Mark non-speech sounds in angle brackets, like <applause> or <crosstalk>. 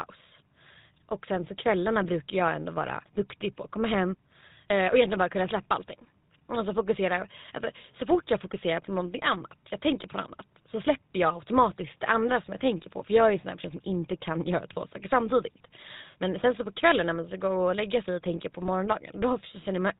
paus. Och sen så kvällarna brukar jag ändå vara duktig på att komma hem eh, och egentligen bara kunna släppa allting. Alltså fokusera, alltså, så fort jag fokuserar på någonting annat, jag tänker på något annat, så släpper jag automatiskt det andra som jag tänker på. För jag är en sån här person som inte kan <laughs> göra två saker samtidigt. Men sen så på kvällen när man ska gå och lägga sig och tänka på morgondagen, då känner man